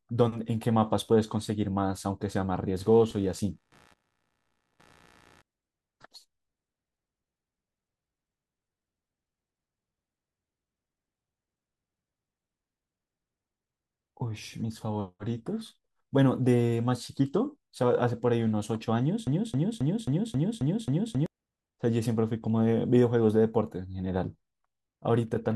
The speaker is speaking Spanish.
dónde, en qué mapas puedes conseguir más, aunque sea más riesgoso y así. Uy, mis favoritos. Bueno, de más chiquito, o sea, hace por ahí unos ocho años, sea, yo siempre fui como de videojuegos de deportes en general. Ahorita también